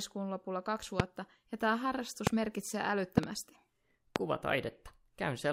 maaliskuun lopulla kaksi vuotta ja tämä harrastus merkitsee älyttömästi. Kuvataidetta. Käyn